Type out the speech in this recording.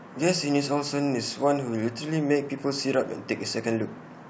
Guess Eunice Olsen is one who will literally make people sit up and take A second look